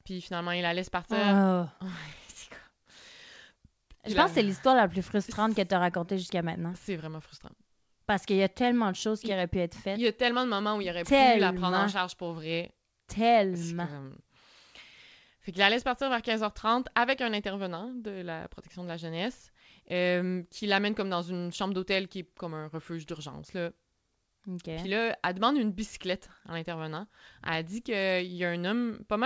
Puis finalement, il la laisse partir. Oh. je pense que c'est l'histoire la plus frustrante que tu as racontée jusqu'à maintenant. C'est vraiment frustrant. Parce qu'il y a tellement de choses qui auraient pu être faites. Il y a tellement de moments où il aurait pu la prendre en charge pour vrai. Tellement. Fait qu'elle allait se partir vers 15h30 avec un intervenant de la protection de la jeunesse euh, qui l'amène comme dans une chambre d'hôtel qui est comme un refuge d'urgence, là. Puis là, elle demande une bicyclette à l'intervenant. Elle a dit qu'il y a un homme pas mal